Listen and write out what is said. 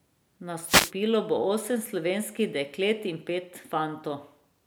Nastopilo bo osem slovenskih deklet in pet fantov.